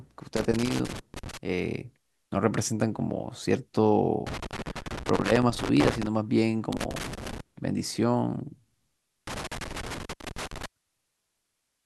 que usted ha tenido, eh, no representan como cierto problema a su vida, sino más bien como bendición.